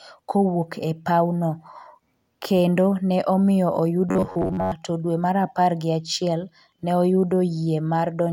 kowuok e paw no kendo ne omiyo oyudo huma to dwe mar apar gi achiel ne oyudo yie mar donjo